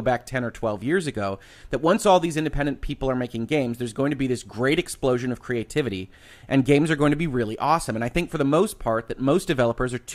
back 10 or 12 years ago that once all these independent people are making games, there's going to be this great explosion of creativity, and games are going to be really awesome. And I think for the most part, that most developers are too